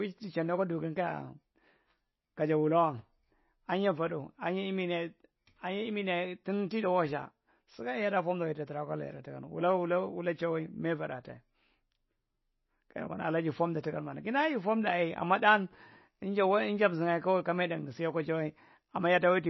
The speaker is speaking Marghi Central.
Kuji ti chanda kwa durin kaja wulawa ahninya uva tdo ahinya iminiyaye ahinya miniyaye tin tinta wadza sigan yadaa fomdawe eta- tra kwa lera a tukan wula wula wula chawae maivaɗolah ta kaya kwaɗa alaaji fomɗa tukan mana kina aai ifomda ai amma ɗayen enja inja eumzingae kawaw kama ki- taɗangɗi siya kwa jawai ama yaɗɗa wi ki